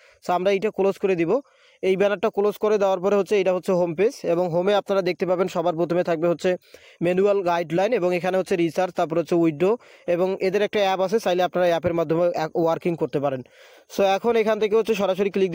so আমরা এটা close করে দিব এই ব্যানারটা ক্লোজ করে দেওয়ার পরে হচ্ছে এটা হচ্ছে হোম পেজ এবং হোমে আপনারা দেখতে পাবেন সবার প্রথমে থাকবে হচ্ছে ম্যানুয়াল গাইডলাইন এবং এখানে হচ্ছে রিসার্চ তারপর হচ্ছে উইডো এবং এদের একটা অ্যাপ আছে চাইলে আপনারা অ্যাপের মাধ্যমে ওয়ার্কিং করতে পারেন সো এখন এখান থেকে হচ্ছে সরাসরি ক্লিক